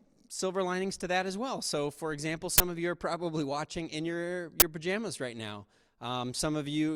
silver linings to that as well. So, for example, some of you are probably watching in your your pajamas right now. Um, some of you